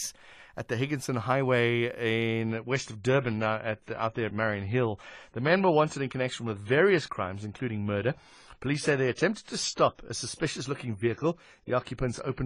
at the Higginson Highway in west of Durban, uh, at the, out there at Marrianhill. The men were wanted in connection with various crimes, including murder. Police say they attempted to stop a suspicious looking vehicle. The occupants opened